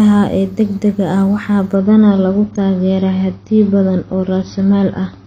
ee degdega ah waxaa badanaa lagu taageeraa xaddi badan oo raasamaal ah.